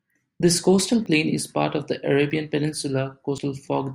This coastal plain is part of the Arabian Peninsula coastal fog